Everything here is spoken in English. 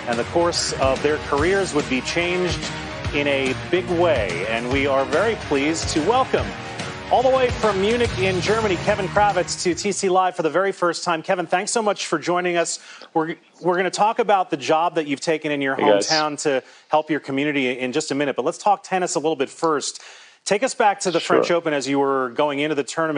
and the course of their careers would be changed in a big way. And we are very pleased to welcome all the way from Munich in Germany, Kevin Krawietz to TC Live for the very first time. Kevin, thanks so much for joining us. We're, we're going to talk about the job that you've taken in your hey hometown guys. to help your community in just a minute, but let's talk tennis a little bit first. Take us back to the sure. French Open as you were going into the tournament.